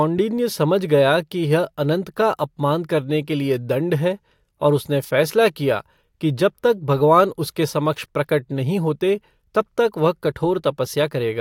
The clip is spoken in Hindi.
कौंडिन्य समझ गया कि यह अनंत का अपमान करने के लिए दंड है और उसने फैसला किया कि जब तक भगवान उसके समक्ष प्रकट नहीं होते, तब तक वह कठोर तपस्या करेगा।